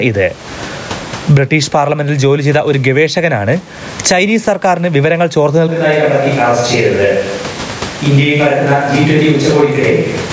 ഇത് ബ്രിട്ടീഷ് പാർലമെന്റിൽ ജോലി ചെയ്ത ഒരു ഗവേഷകനാണ് ചൈനീസ് സർക്കാരിന് വിവരങ്ങൾ ചോർത്തു നൽകുന്നതായി കണ്ടെത്തി അറസ്റ്റ് ചെയ്തത് ഇന്ത്യയിൽ നടക്കുന്ന ജി ട്വന്റി ഉച്ചകോടിക്കിടെ